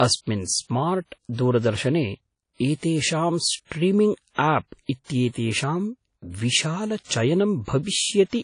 अस्मिन् स्मार्ट् दूरदर्शने एतेषां स्ट्रीमिङ्ग् आप् इत्येतेषां विशालचयनं भविष्यति